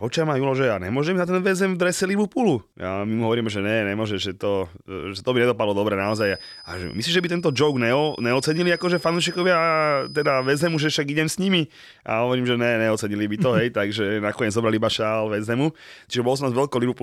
počkaj ma Julo, že ja nemôžem na ten väzem v drese Liverpoolu. Ja my mu hovoríme, že ne, nemôže, že to, e, že to by nedopadlo dobre naozaj. A že myslíš, že by tento joke neo, neocenili akože fanúšikovia, teda väzemu, že však idem s nimi. A hovorím, že ne, neocenili by to, hej, takže nakoniec zobrali iba šál väzemu. Čiže bol som s veľkou Liverpoolskou